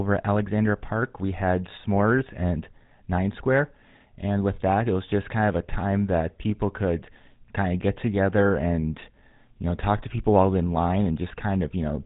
over at Alexandra Park, we had s'mores and Nine Square, and with that, it was just kind of a time that people could kind of get together and you know talk to people while in line and just kind of you know